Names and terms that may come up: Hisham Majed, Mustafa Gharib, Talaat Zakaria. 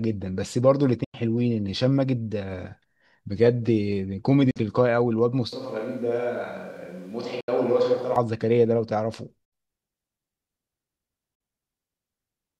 جدا بس برضو الاثنين حلوين ان هشام ماجد بجد كوميدي تلقائي قوي الواد مصطفى غريب ده مضحك قوي اللي هو شبه طلعت زكريا ده لو تعرفه